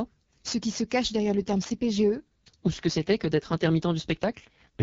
Ce qui se cache derrière le terme CPGE Ou ce que c'était que d'être intermittent du spectacle Eh